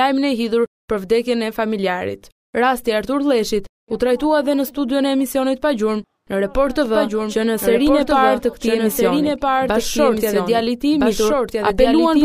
lajmin e hidhur për vdekjen e familjarit. Rasti i Artur Leshit u trajtua edhe në studion e emisionit pa në Report TV që në serinë e parë të këtij emisioni. Bashortja dhe djali i imitur Mitur apeluan